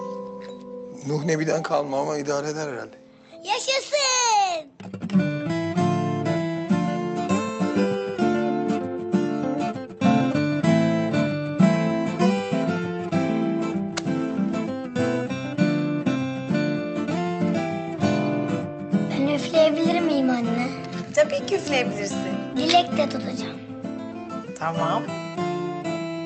Nuh Nebi'den kalma ama idare eder herhalde. Yaşasın. bir ki Dilek de tutacağım. Tamam.